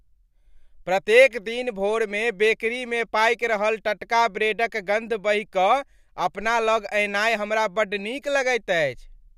प्रत्येक दिन भोरमे बेकरीमे पाकि रहल टटका ब्रेडक गन्ध बहिकऽ अपना लग अयनाइ हमरा बड्ड नीक लगैत अछि।